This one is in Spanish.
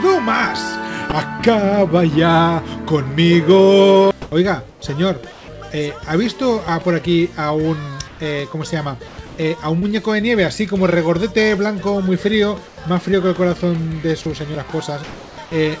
más acaba ya conmigo. Oiga, señor, eh, ¿ha visto por aquí a un... Eh, ¿Cómo se llama? Eh, a un muñeco de nieve, así como regordete, blanco, muy frío, más frío que el corazón de su señoras cosas,